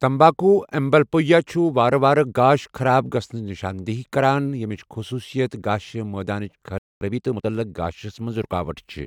تمباکو ایمبلیوپیا چُھ وارٕ وارٕ گاش خراب گژھنٕچ نشاندٕہی کران، یمِچ خصوٗصیت گاشہِ مٲدانٕچ خرٲبی تہٕ مطلق گاشس منٛز رُکاوٹ چھِ۔